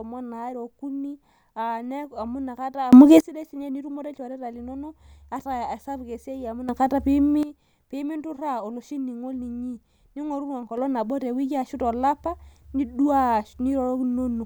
lomon aare ashu okuni. amu inakata, amu esidai doi tenitumore ilchoreta linonok ata aasapuk esiai amu inakata, pee minturaa oloshi ning'o linyi. ning'orru enkolong' te wiki ashu tolapa, lidaa ashu irorokinono.